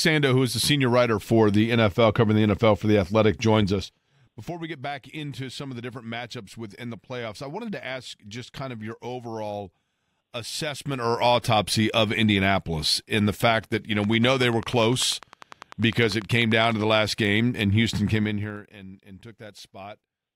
Sando, who is the senior writer for the NFL, covering the NFL for the Athletic, joins us. Before we get back into some of the different matchups within the playoffs, I wanted to ask just kind of your overall assessment or autopsy of Indianapolis in the fact that, you know, we know they were close because it came down to the last game and Houston came in here and, and took that spot.